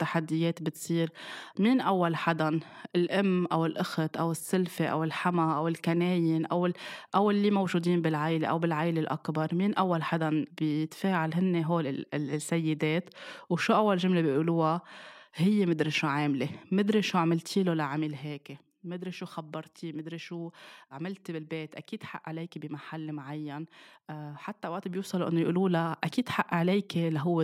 تحديات بتصير مين أول حدا الأم أو الأخت أو السلفة أو الحما أو الكناين أو أو اللي موجودين بالعائلة أو بالعائلة الأكبر مين أول حدا بيتفاعل هن هول السيدات وشو أول جملة بيقولوها هي مدري شو عاملة مدري شو عملتي له لعمل هيك مدري شو خبرتي مدري شو عملتي بالبيت اكيد حق عليكي بمحل معين آه، حتى وقت بيوصلوا انه يقولوا لها اكيد حق عليكي لهو